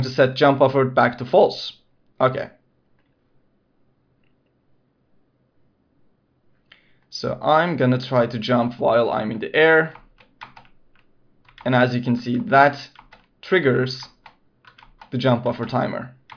to set jump buffer back to false. Okay. So I'm gonna try to jump while I'm in the air. And as you can see, that triggers the jump buffer timer